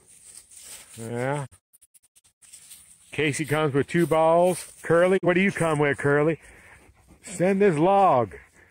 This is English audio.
yeah. Casey comes with two balls. Curly, what do you come with, Curly? Send this log.